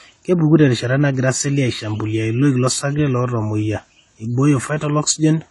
kepuku terishata nagira seli aishambulia iloik lorsarge lootamoyia ,eibooyo vital oxygen